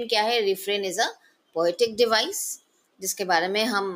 क्या है Refrain is a poetic device जिसके बारे में हम